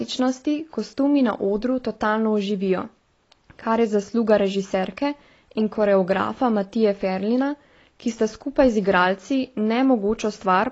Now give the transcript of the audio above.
statičnosti kostumi na odru totalno oživijo, kar je zasluga režiserke in koreografa Matije Ferlina, ki sta skupaj z igralci nemogočo stvar